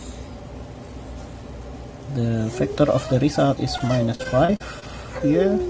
the factor of the result is minus 5 here